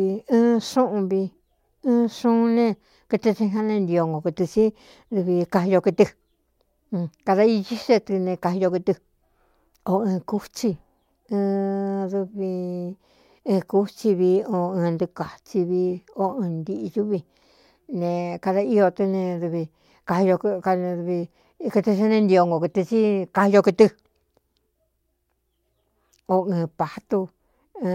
ɨɨn xúꞌun vi ɨɨn xuun ne kɨtɨ tsija neé ntio ngo kɨtɨ sí dɨvi kayo kɨtɨ kada ichí xe tɨ ne kaio kɨtɨ o ɨɨn kútsi vɨɨn kutsi vi o ɨn ntɨɨ katsi vi o ɨn ntiꞌdúvi ne kada íó tɨ ne dvi kakɨtɨ se ne ntio ngo kɨtɨ tsí kayo kɨtɨ o ɨn patú